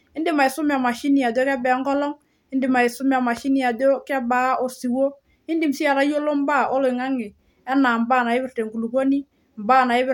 anaa eneba enkolong, enkijape tenebo o kulie